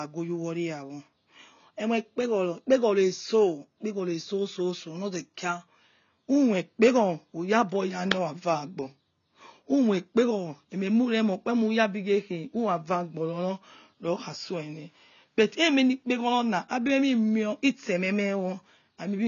nago ovi uwori yawo emoi ikpegor ikpegoro eso ikpegor oetsososo nor zekirq umoi ikpegor uyagbor oya nor ra va agbor umoi ikpegor ememu remor kpo emiya bigieh khe uravagbor roro rokha stuene bet emeni ikpegor na abi meh imio itsememeh wor abi